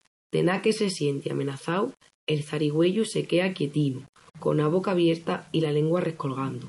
De ná que se sienti amenazau, el çarigüeyu se quea quietinu, cona boca abierta i la lengua rescolgandu,